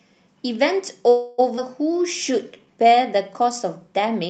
event over who should bear the cost of damage